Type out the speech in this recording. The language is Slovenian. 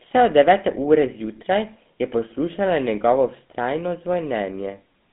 Vse od devete ure zjutraj je poslušala njegovo vztrajno zvonjenje.